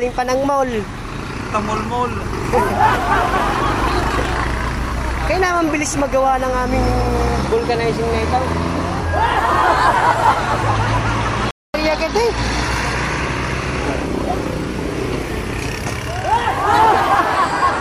pa ng mall. Tamol-mall. Kaya naman bilis magawa ng aming vulcanizing na ito. Yari agad eh.